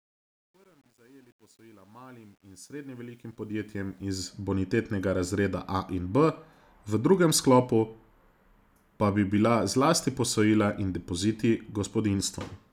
V prvem bi zajeli posojila malim in srednje velikim podjetjem iz bonitetnega razreda A in B, v drugem sklopu pa bi bila zlasti posojila in depoziti gospodinjstvom.